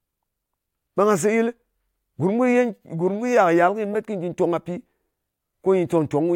Ɓe nga seyɨlɨ. Gurm kɨ yanc, gurm kɨ iya kɨ yal kɨy met kɨy ndì tong ka pi. Ko nyɨ tòng-tong, ko